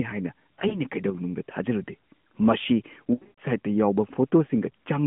ꯍꯥꯢꯅ ꯑꯩꯅ ꯀꯩꯗꯧꯅꯨꯡꯗ ꯊꯥꯖꯔꯨꯗꯦ꯫ ꯃꯁꯤ ꯋꯦꯕꯁꯥꯏꯠꯇ ꯌꯥꯎꯕ ꯐꯣꯇꯣꯁꯤꯡꯒ